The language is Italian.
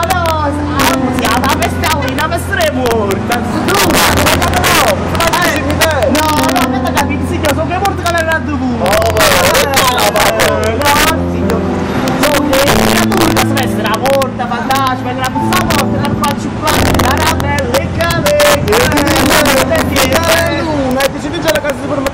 no, ah, si chiama festa a Win, festa a morta. Ok, mi guardate no, ma dicimi te. No, no, non capito, signor, sono che morto che l'hai raduto. Oh, beh, ragiona, eh, papà. No, signor, sono che è creatura. Porque să vez será morta, vantagem, vai entrar com sabor, terá no quadro de chocolate, ligar a mele, cadê? Ele me lembra, ligar a lume, dici de gelo, casa de burma,